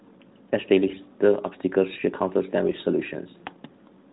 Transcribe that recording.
as they list the obstacles she counters them with solutions